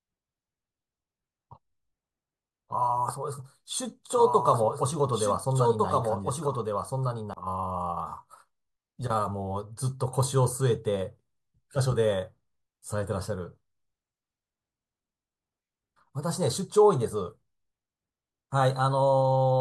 ああ、そうですか。出張とかもお仕事ではそんなにない感じですかああじゃあもうずっと腰を据えて、一箇所でされてらっしゃる。私ね、出張多いんです。はい、あの